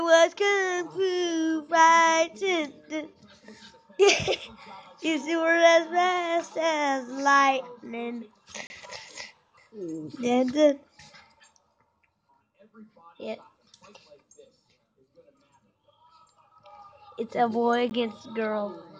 was kung fu fighting. you see, we're as fast as lightning. Then the, yeah. It's a boy against girl.